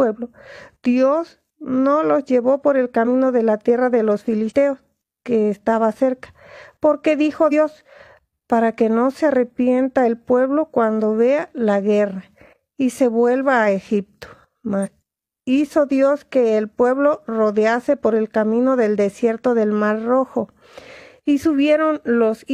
pueblo, Dios no los llevó por el camino de la tierra de los filisteos, que estaba cerca, porque dijo Dios, para que no se arrepienta el pueblo cuando vea la guerra y se vuelva a Egipto. Mas hizo Dios que el pueblo rodease por el camino del desierto del Mar Rojo. Y subieron los